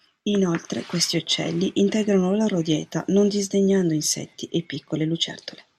Inoltre questi uccelli integrano la loro dieta non disdegnando insetti e piccole lucertole.